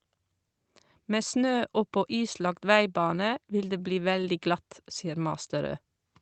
Med snø oppå islagt veibane vil det bli veldig glatt, sier Masterød.